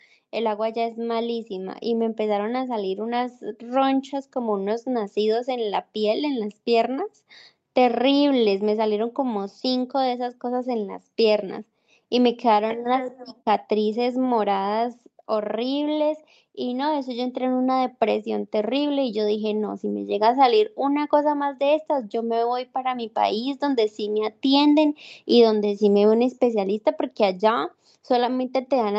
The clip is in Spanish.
el agua ya es malísima. Y me empezaron a salir unas ronchas como unos nacidos en la piel, en las piernas, terribles. Me salieron como cinco de esas cosas en las piernas y me quedaron unas cicatrices moradas horribles y no, eso yo entré en una depresión terrible y yo dije, no, si me llega a salir una cosa más de estas, yo me voy para mi país donde sí me atienden y donde sí me ve un especialista porque allá solamente te dan